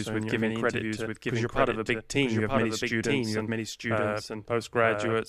in your many interviews with giving credit to because you're part of a big team. You have many students and uh,